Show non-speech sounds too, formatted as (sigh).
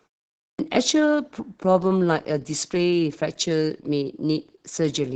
an actual (unintelligible) problem like a displaced fracture may need surgery